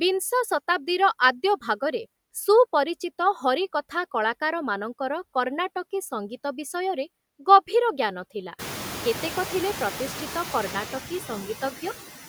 ବିଂଶ ଶତାବ୍ଦୀର ଆଦ୍ୟ ଭାଗରେ ସୁପରିଚିତ ହରିକଥା କଳାକାରମାନଙ୍କର କର୍ଣ୍ଣାଟକୀ ସଂଗୀତ ବିଷୟରେ ଗଭୀର ଜ୍ଞାନ ଥିଲା, କେତେକ ଥିଲେ ପ୍ରତିଷ୍ଠିତ କର୍ଣ୍ଣାଟକୀ ସଂଗୀତଜ୍ଞ,